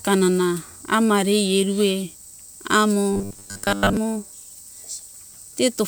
kanana amarei erue amo kakara amo te